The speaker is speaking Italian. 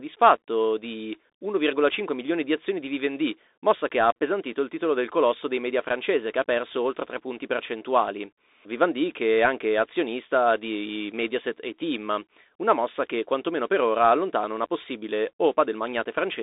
disfatto di 1,5 milioni di azioni di Vivendi, mossa che ha appesantito il titolo del colosso dei media francese che ha perso oltre 3 punti percentuali. Vivendi che è anche azionista di Mediaset e Team, una mossa che quantomeno per ora allontana una possibile OPA del magnate francese